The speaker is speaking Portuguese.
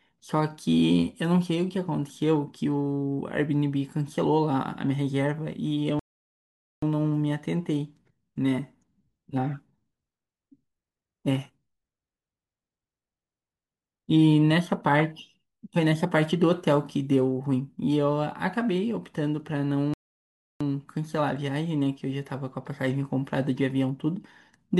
Só que eu não sei o que aconteceu, que o Airbnb cancelou lá a minha reserva e eu não me atentei, né? Lá. É. E nessa parte, foi nessa parte do hotel que deu ruim. E eu acabei optando pra não cancelar a viagem, né? Que eu já tava com a passagem comprada de avião, tudo.